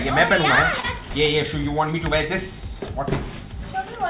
ये मैं पहनूंगा ये ये shoe you want me to wear this what